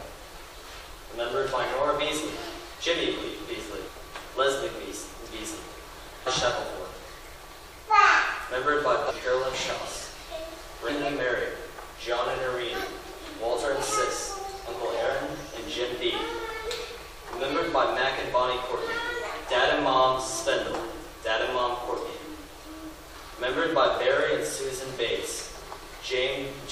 2021. by Nora Beasley, Jimmy Beasley, Leslie Beasley,